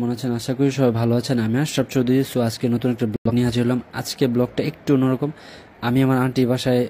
আছেন আশা করি সবাই ভালো আছেন আমি আশরাফ চৌধুরী সো আজকে নতুন একটা নিয়ে হাজির হলাম আজকে ব্লগটা একটু অন্যরকম আমি আমার আন্টি বাসায়